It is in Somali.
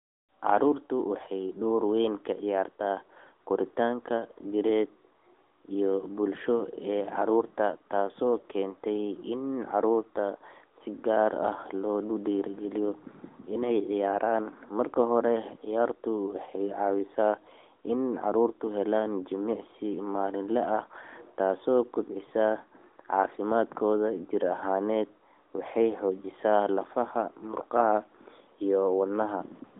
ciyaartu waxay door weyn ka ciyaartaa koritaanka maskaxeed, jireed iyo bulsho ee carruurta taasoo keentay in carruurta si gaar ah loogu dhiirrigeliyo inay ciyaaraan marka hore ciyaartu waxay caawisaa in carruurtu helaan jimicsi maalinle ah taasoo kobcisa caafimaadkooda jir ahaaneed waxay xoojisaa lafaha, murqaha iyo wadnaha